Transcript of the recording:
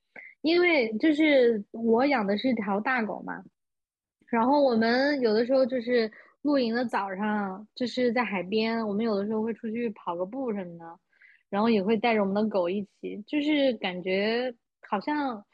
因为就是我养的是条大狗嘛，然后我们有的时候就是露营的早上，就是在海边，我们有的时候会出去跑个步什么的，然后也会带着我们的狗一起，就是感觉好像